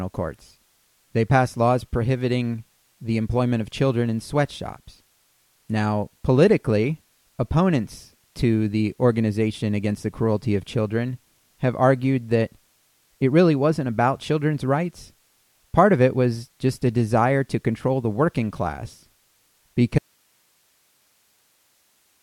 courts. They passed laws prohibiting the employment of children in sweatshops. Now, politically, opponents to the Organization Against the Cruelty of Children have argued that it really wasn't about children's rights. Part of it was just a desire to control the working class, because